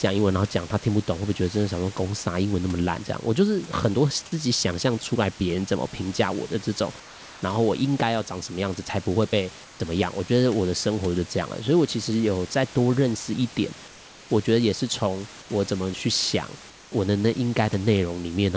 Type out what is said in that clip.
讲英文，然后讲他听不懂，会不会觉得真的想说公司啊，英文那么烂这样？我就是很多自己想象出来别人怎么评价我的这种，然后我应该要长什么样子才不会被怎么样？我觉得我的生活就这样了，所以我其实有再多认识一点，我觉得也是从我怎么去想我的那应该的内容里面，然